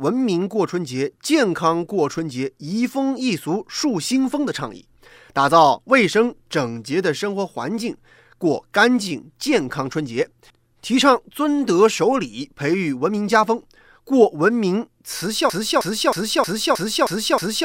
文明过春节、健康过春节、移风易俗树新风”的倡议，打造卫生整洁的生活环境，过干净健康春节；提倡尊德守礼，培育文明家风，过文明慈孝